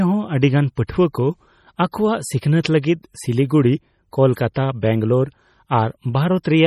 ᱟᱹᱰᱤ ᱜᱟᱱ ᱯᱟᱹᱴᱷᱣᱟᱹ ᱠᱚ ᱟᱠᱳᱣᱟᱜ ᱥᱤᱠᱷᱱᱟᱹᱛ ᱞᱟᱹᱜᱤᱫ ᱥᱤᱞᱤᱜᱩᱲᱤ, ᱠᱚᱞᱠᱟᱛᱟ, ᱵᱮᱝᱜᱟᱞᱳᱨ, ᱟᱨ ᱵᱷᱟᱨᱚᱛ